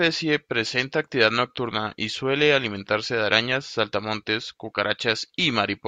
especie presenta actividad nocturna y suele alimentarse de arañas, saltamontes, cucarachas y